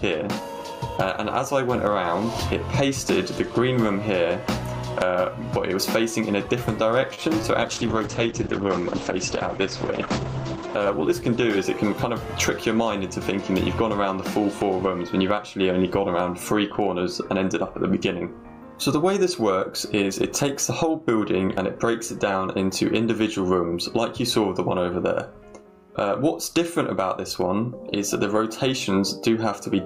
here, uh, and as I went around, it pasted the green room here, uh, but it was facing in a different direction, so it actually rotated the room and faced it out this way. Uh, what this can do is it can kind of trick your mind into thinking that you've gone around the full four rooms when you've actually only gone around three corners and ended up at the beginning. So the way this works is it takes the whole building and it breaks it down into individual rooms, like you saw the one over there. Uh, what's different about this one is that the rotations do have to be